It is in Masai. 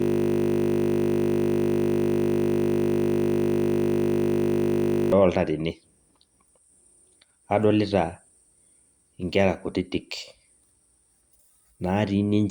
enadolta tene. Adolita inkera kutitik, natii ninche